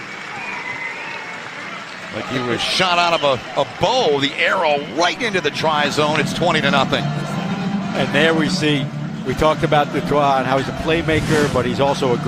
Like he was shot out of a, a bow, the arrow right into the try zone. It's 20 to nothing. And there we see, we talked about du Toit and how he's a playmaker, but he's also a